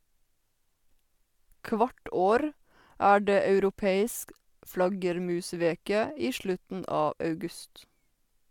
Kvart år er det europeisk flaggermusveke i slutten av august.